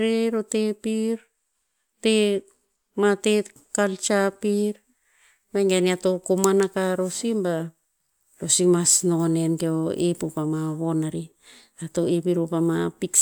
merer o te pir te ma te culture pir vegen ear tokoman akah ror si bah, eo si mas no nen keo ep po pama von arih ear to ep eror sih pama piksa